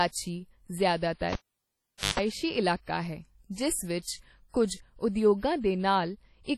ਜ਼ਿਆਦਾਤਰ ਰਿਹਾਇਸ਼ੀ ਇਲਾਕਾ ਹੈ ਜਿਸ ਵਿੱਚ ਕੁੱਝ ਉਦਯੋਗਾਂ ਦੇ ਨਾਲ